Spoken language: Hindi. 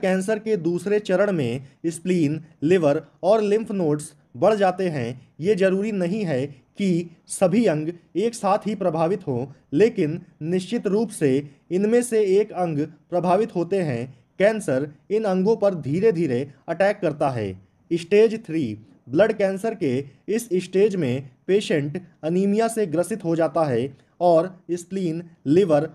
कैंसर के दूसरे चरण में स्प्लीन लिवर और लिम्फ नोड्स बढ़ जाते हैं ये जरूरी नहीं है कि सभी अंग एक साथ ही प्रभावित हों लेकिन निश्चित रूप से इनमें से एक अंग प्रभावित होते हैं कैंसर इन अंगों पर धीरे धीरे अटैक करता है स्टेज थ्री ब्लड कैंसर के इस स्टेज में पेशेंट अनीमिया से ग्रसित हो जाता है और स्प्लीन लिवर